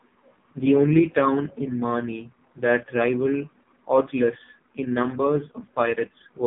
The only town in Mani that rivaled Oitylos in numbers of pirates